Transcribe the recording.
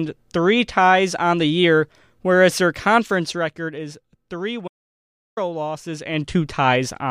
three ties on the year, whereas their conference record is three wins, zero losses, and two ties on